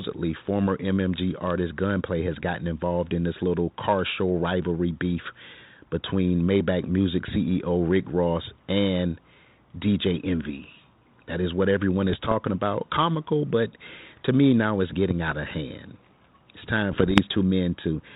former MMG artist Gunplay has gotten involved in this little car show rivalry beef between Maybach Music CEO Rick Ross and DJ Envy. That is what everyone is talking about. Comical, but to me now it's getting out of hand. It's time for these two men to